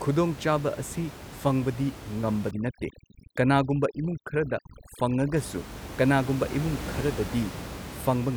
ꯈꯨꯗꯣꯡꯆꯥꯕ ꯑꯁꯤ ꯐꯪꯕꯗꯤ ꯉꯝꯕꯗꯤ ꯅꯠꯇꯦ ꯀꯅꯥꯒꯨꯝꯕ ꯏꯃꯨꯡ ꯈꯔꯗ ꯐꯪꯉꯒꯁꯨ ꯀꯅꯥꯒꯨꯝꯕ ꯏꯃꯨꯡ ꯈꯔꯗꯗꯤ ꯐꯪꯕ